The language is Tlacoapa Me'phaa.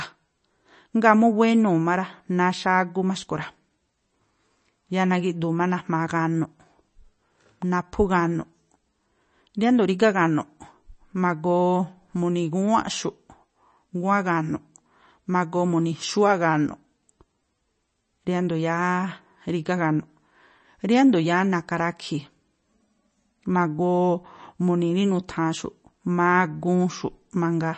ngáa̱ mú wénuu̱ má rá, náá xágú má xkui̱ rá. Yáá nagi̱ꞌdu̱u̱ má najma̱a̱ ga̱nu̱ꞌ, naphú ga̱nu̱ꞌ. Riándo̱ rígá ga̱nu̱ꞌ, ma̱goo mu̱ni̱ gúwánꞌxu̱ꞌ, gúwánꞌ ga̱nu̱ꞌ, ma̱goo mu̱ni̱ xúwáꞌ ga̱nu̱ꞌ, riándo̱ yáá rígá ga̱nu̱ꞌ. Riándo̱ yáá na̱ka̱ rakhi̱i̱, ma̱goo mu̱ni rí nu̱tha̱anxu̱ꞌ maguunxu̱ꞌ mangaa.